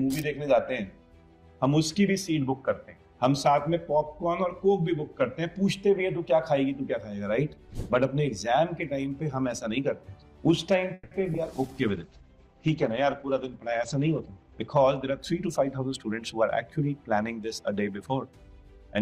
Movie देखने जाते हैं हम उसकी भी सीट बुक करते हैं हम साथ में पॉपकॉर्न और कोक भी बुक करते हैं पूछते भी है तू क्या खाएगी तू क्या खाएगा राइट बट अपने एग्जाम के टाइम पे हम ऐसा नहीं करते उस टाइम पे we are okay with it ठीक है ना यार पूरा दिन पढ़ाया ऐसा नहीं होता because there are three to 5,000 students who are actually planning this a day before. And